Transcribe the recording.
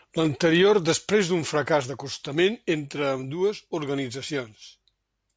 L'anterior després d'un fracàs d'acostament entre ambdues organitzacions.